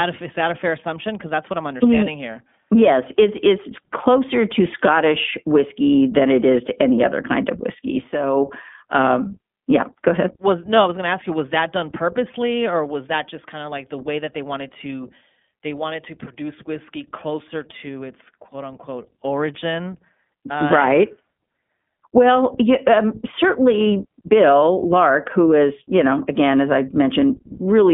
that a, is that a fair assumption? Because that's what I'm understanding here. Yes, it's it's closer to Scottish whiskey than it is to any other kind of whiskey. So, um, yeah, go ahead. Was no, I was going to ask you, was that done purposely, or was that just kind of like the way that they wanted to they wanted to produce whiskey closer to its quote unquote origin. Uh, right. Well, you, um, certainly Bill Lark, who is, you know, again, as I mentioned, really